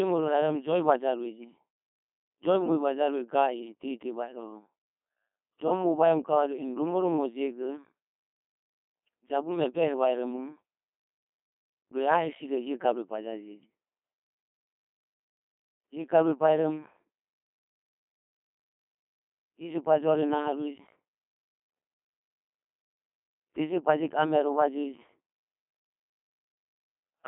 gemore raromoromo joe vajarueje. Joe mue vajarue ga i diehi diehi va i rohoho joe mue vajarueje eni romoromorojego jabume behe vaeromo rue ae hesi rohuro ie garue baeromo ijobaje ore naharueje deje bajego amore rovajeje.